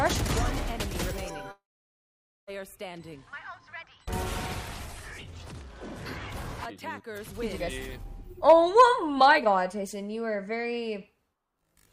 garage? One enemy remaining. player standing. My ult's ready. Attackers win. Oh, oh my god, Tyson, you are very...